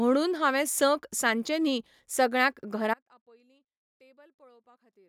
म्हणून हांवें संक सांचें न्ही सगळ्यांक घरांत